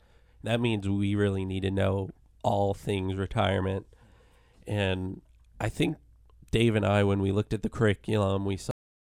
That means we really need to know all things retirement. And I think Dave and I, when we looked at the curriculum, we saw